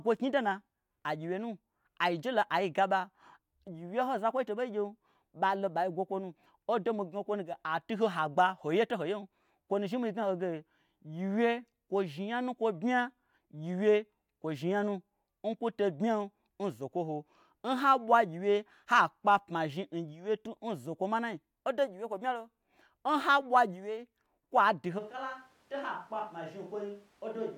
gwo knyidona agyiwyenu ai jelo aigaba gyiwye nho zakwoi tobeigyem ɓalo ɓei gwokwo nu odo atuho hagba hoiye tohoi yem kwo nu zhni nmi gnaho ge gyiwye kwozhni nyanu nkwobmya gyiwye kwozhni nyanu nkwotei bmyam n zokwo ho nhaɓwa gyiwye hakpe apmazhni n gyiwyei tu nzokwo manai odo gyiwye kwo bmyalo. nhaɓwa gyiwye kwa duho kala toha kpe apmazhni nkwoyim odo gyiwye